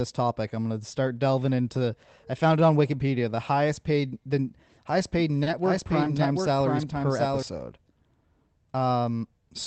this topic, I'm gonna start delving into. I found it on Wikipedia. The highest paid the highest paid network primetime salaries per episode. Um.